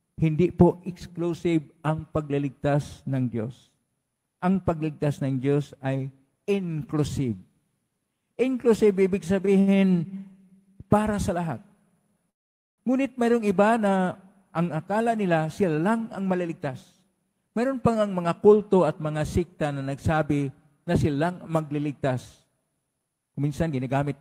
Hindi po exclusive ang pagliligtas ng Diyos. Ang pagliligtas ng Diyos ay inclusive. Inclusive ibig sabihin para sa lahat. Ngunit mayroong iba na ang akala nila sila lang ang maliligtas. Mayroon pang ang mga kulto at mga sikta na nagsabi na sila lang magliligtas. Kuminsan ginagamit